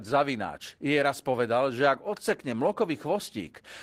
Zavináč, jej raz povedal, že ak odsekne mlokový chvostík,